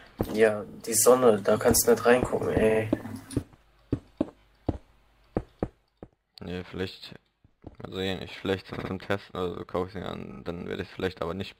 Ja, die Sonne, da kannst du nicht reingucken, ey. Ne, vielleicht, also ja, nicht vielleicht zum Testen oder so kaufe ich ihn an, dann werde ich es vielleicht aber nicht